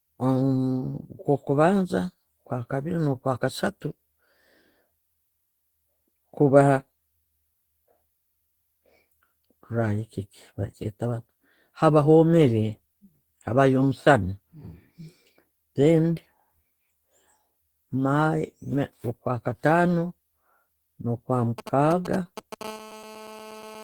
﻿ Okwokubanza, okwakabiiri, no'kwakasattu kuba, kibakiiki, bakyetta baata haba homere, abayo omusana. Then, may okwakataano no'kwamukaaga